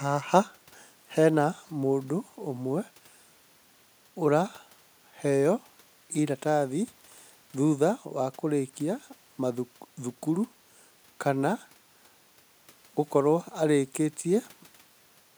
Haha hena mũndũ ũmwe ũraheo iratathi, thutha wa kũrĩkia thukuru kana gũkorwo arĩkĩtie